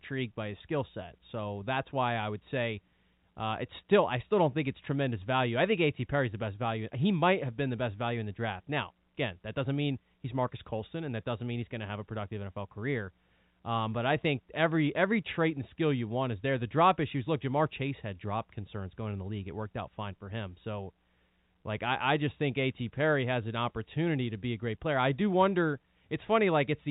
intrigued by his skill set. So that's why I would say. Uh, it's still, I still don't think it's tremendous value. I think A.T. Perry's the best value. He might have been the best value in the draft. Now, again, that doesn't mean he's Marques Colston, and that doesn't mean he's going to have a productive NFL career. Um, but I think every every trait and skill you want is there. The drop issues. Look, Ja'Marr Chase had drop concerns going in the league. It worked out fine for him. So, like, I, I just think A.T. Perry has an opportunity to be a great player. I do wonder. It's funny, like it's the